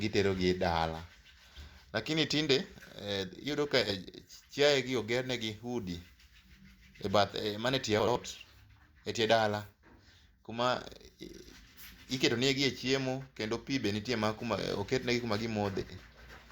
gitero gi dala. Lakini tinde iyudo ka chiaye gi oger negi udi e bath, mana e tie ot, e tie dala kuma iketo negie chiemo kendo pii be nitie, oketnegi kuma gimodhe